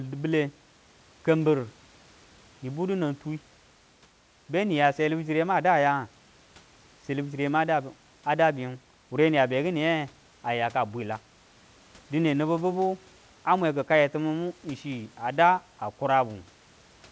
dibile kambir ni budu nang tui, beniya selibu chirema da ya? selubu chiremu a dabu dabu ying, wureni ya be kiniye aya ka bwila dine nibu bibu a mwe ki kaiye ti mu mu chi a da a kurabu